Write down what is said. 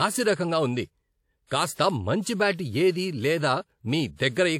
నాసిరకంగా ఉంది. కాస్త మంచి బ్యాట్ ఏదీ లేదా మీ దగ్గర